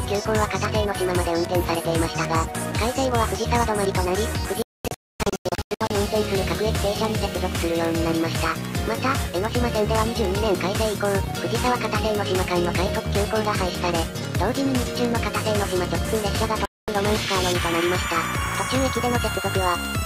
急行は片瀬江ノ島まで運転されていましたが、改正後は藤沢止まりとなり、藤沢で同期間内をしぶとい運転する各駅停車に接続するようになりました。また、江ノ島線では22年改正以降、藤沢片瀬江ノ島間の快速急行が廃止され、同時に日中の片瀬江ノ島直通列車が特ロマンスカーのみとなりました。途中駅での接続は、